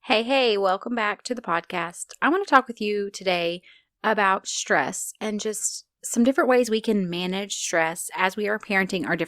Hey, hey, welcome back to the podcast. I want to talk with you today about stress and just some different ways we can manage stress as we are parenting our